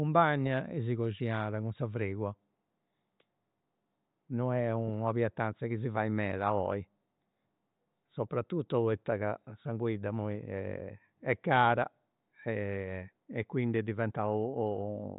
cun bagna e si coxinat cun sa fregula, non est una pietanza chi si fait meda oi, soprattutto poita ca s'anguidda imui est cara e quindi est diventau